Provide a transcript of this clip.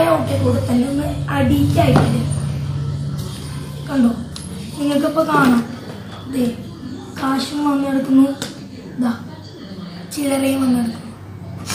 ഓട്ടെ കൂടെ തന്നെ ഒന്ന് അടിക്കായിട്ടില്ല കണ്ടോ നിങ്ങൾക്കിപ്പോൾ കാണാം കാശും വന്നെടുക്കുന്നു ഇതാ ചില്ലറയും വന്നെടുക്കുന്നു